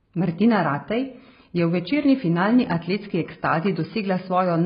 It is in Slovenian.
Martina Ratej je v večerni finalni atletski ekstazi dosegla svojo